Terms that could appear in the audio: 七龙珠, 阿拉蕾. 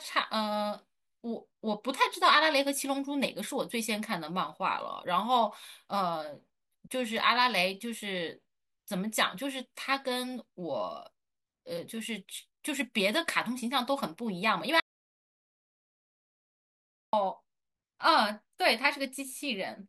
差呃，我我不太知道阿拉蕾和七龙珠哪个是我最先看的漫画了。然后呃，就是阿拉蕾，就是怎么讲，就是它跟我呃，就是就是别的卡通形象都很不一样嘛，因为后，嗯，对，他是个机器人，